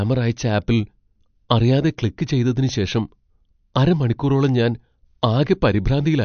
അയച്ച ആപ്പിൽ അറിയാതെ ക്ലിക്ക് ചെയ്തതിന് ശേഷം അരമണിക്കൂറോളം ഞാൻ ആകെ പരിഭ്രാന്തിയിലായിരുന്നു.